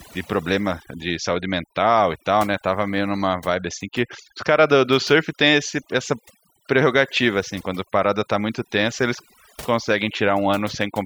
de problema de saúde mental e tal, né? Tava meio numa vibe assim que os caras do, do surf têm esse, essa prerrogativa, assim, quando a parada tá muito tensa, eles conseguem tirar um ano sem